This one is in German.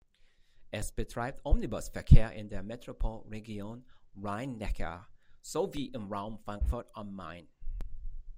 Es betreibt Omnibusverkehr in der Metropolregion Rhein-Neckar sowie im Raum Frankfurt am Main.